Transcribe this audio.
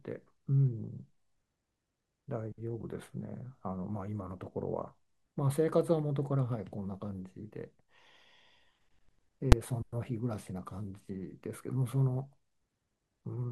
で。うん大丈夫ですね。あの、まあ、今のところは。まあ、生活は元から、はい、こんな感じで、えーその日暮らしな感じですけども、その、う